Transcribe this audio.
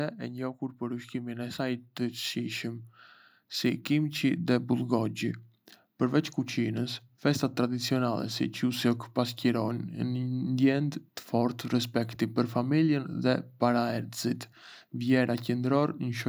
e njohur për ushqimin e saj të shijshëm, si kimchi dhe bulgogi. Përveç kuzhinës, festat tradicionale si Chuseok pasqyrojnë një ndjenjë të fortë respekti për familjen dhe paraardhësit, vlera qendrore në